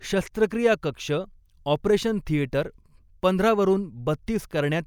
शस्त्रक्रिया कक्ष operation theatre पंधरा वरून बत्तीस करण्यात